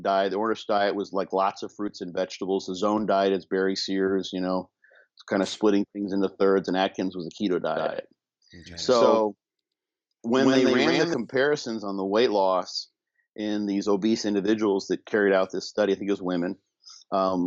diet. The Ornish diet was like lots of fruits and vegetables. The zone diet is Barry Sears, you know, kind of splitting things into thirds, and Atkins was a keto diet. Okay. So when they ran the comparisons on the weight loss in these obese individuals that carried out this study, I think it was women, um,